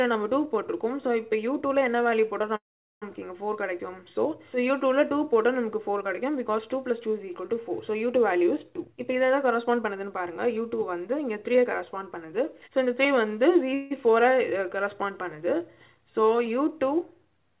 நம்ம டூ போட்டிருக்கோம் ஸோ இப்போ யூ டூவில் என்ன வேல்யூ போட்டால் நமக்கு இங்கே ஃபோர் கிடைக்கும் ஸோ ஸோ யூ டூவில் டூ போட்டால் நமக்கு ஃபோர் கிடைக்கும் because two plus two is equal to four so you two values two இப்போ இதை தான் கரஸ்பாண்ட் பண்ணுதுன்னு பாருங்கள் யூ டூ வந்து இங்கே த்ரீயை கரஸ்பாண்ட் பண்ணுது ஸோ இந்த த்ரீ வந்து வி ஃபோரை கரஸ்பாண்ட் பண்ணுது ஸோ யூ டூ